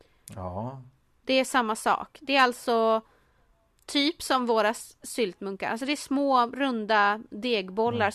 Ja. Det är samma sak. Det är alltså typ som våra syltmunkar. Alltså det är små runda degbollar mm.